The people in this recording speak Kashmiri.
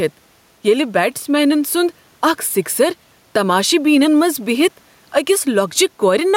بہتھ ییٚلہِ بیٹس مینن سُنٛد اكھ سِكسر تماشہِ بینن منز بِہِتھ اكِس لوكٕچہِ كورِ